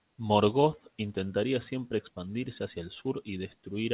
Morgoth intentaría siempre expandirse hacia el sur y destruir